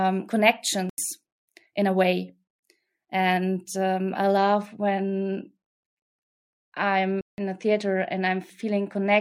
um, connections in a way and um, i love when I'm in a theater and I'm feeling